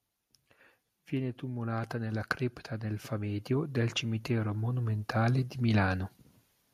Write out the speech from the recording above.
Viene tumulata nella Cripta del Famedio del Cimitero Monumentale di Milano.